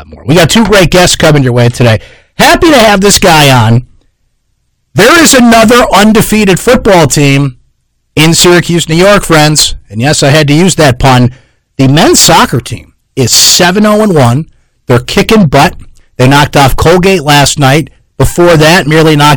more. We got two great guests coming your way today. Happy to have this guy on. There is another undefeated football team in Syracuse, New York, friends. And yes, I had to use that pun. The men's soccer team is 7 0 1 they're kicking butt. They knocked off Colgate last night. Before that, merely knocked